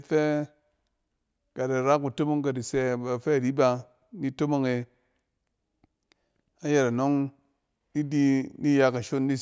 fɛ ka da ra kutomong kadi sɛ ba bfv rib a ni tomong e. Ayɛt anↄng ni di niya kashon di